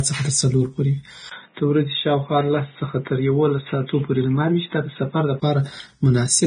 څخه تر څلور پورې وي. د ورځی شاوخوا لسو څخه تر يوولسو ساعتونو پورې لمروي، چې دا د سفر لپاره مناسب